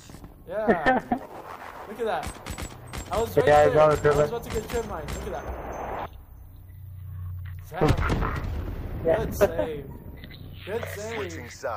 Yeah. Look at that. I was right yeah, there. I, I was about to get trim mine. Look at that. Sam. yeah. Good save. Good save. Switching